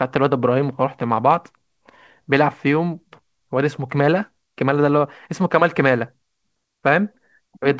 خدت الواد ابراهيم ورحت مع بعض بيلعب فيهم واد اسمه كمالة كمالة ده اللي هو اسمه كمال كمالة فاهم